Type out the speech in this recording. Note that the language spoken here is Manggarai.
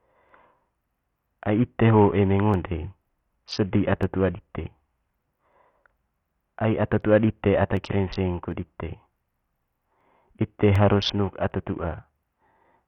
Ai ite ho eme ngonde sedi ata tua dite, ai ata tua dite ata kirim seng kut ite, ite harus nuk ata tua,